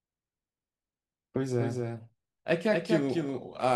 Pois é. É que é aquilo,